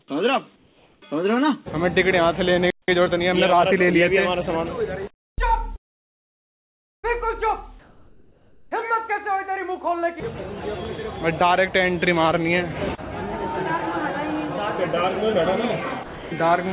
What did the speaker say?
समझ रहे हो समझ रहे हो ना हमें टिकट यहाँ से लेने की जरूरत नहीं है हमने रात ही ले लिया थे हमारा सामान चुप बिल्कुल चुप हिम्मत कैसे हुई तेरी मुंह खोलने की मैं डायरेक्ट एंट्री मारनी है डार्क अच्छा,